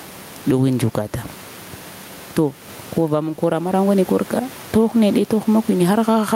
ɗowee dzukatan ton manva kwara marakw ngne korka toh neɗe toh makwini har naha